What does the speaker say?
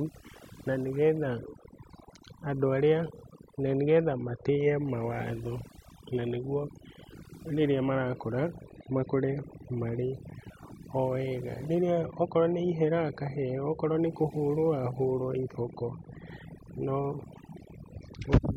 na nĩgetha andũ arĩa, na nĩgetha matĩe mawatho na nĩgũo rĩrĩa marakũra, makũre marĩ o wega. Rĩrĩa, okorwo nĩ ĩhera akaheo, okorwo nĩ kũhũrwo ahũrwo ĩboko.